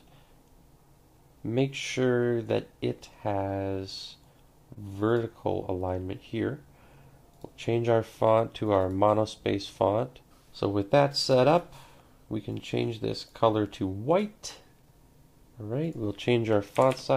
Make sure that it has vertical alignment here. We'll change our font to our monospace font. So with that set up, we can change this color to white. All right, we'll change our font size